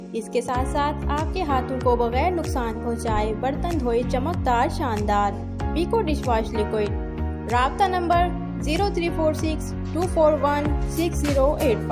इसके साथ साथ आपके हाथों को बगैर नुकसान पहुंचाए बर्तन धोए चमकदार शानदार डिश डिशवाश लिक्विड रबता number zero three four six two four one six zero eight